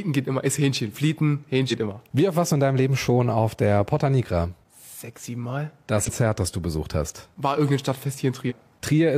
geht immer, ist Hähnchen. Flieten, Hähnchen geht immer. Wie oft warst du in deinem Leben schon auf der Porta Nigra? Sechs, sieben Mal. Das Konzert, das du besucht hast? War irgendein Stadtfest hier in Trier. Trier